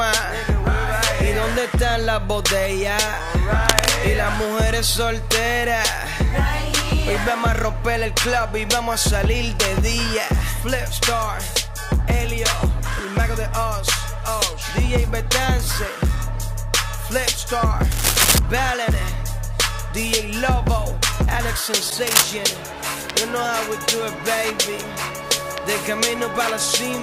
¿Y dónde están las botellas? Y las mujeres solteras. Hoy vamos a romper el club y vamos a salir de día. Flipstar, Elio, el mago de Oz, DJ Betance, Flipstar, DJ Lobo. Alex Sensation. You know how we do it, baby. De camino para la cima,